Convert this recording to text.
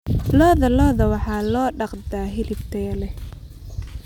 Lo'da lo'da waxaa loo dhaqdaa hilib tayo leh.